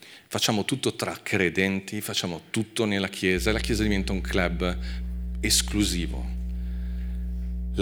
facciamo tutto tra credenti, facciamo tutto nella Chiesa e la Chiesa diventa un club esclusivo. La